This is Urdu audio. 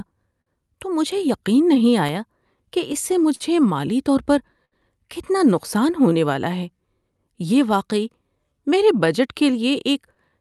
تو مجھے یقین نہیں آیا کہ اس سے مجھے مالی طور پر کتنا نقصان ہونے والا ہے۔ یہ واقعی میرے بجٹ کے لیے ایک